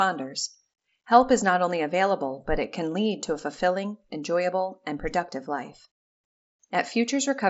responders. Help is not only available, but it can lead to a fulfilling, enjoyable, and productive life. At Futures Recovery